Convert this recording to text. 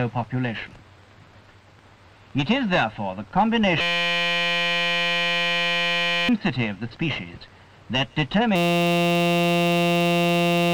population. It is therefore the combination density of the species that determines as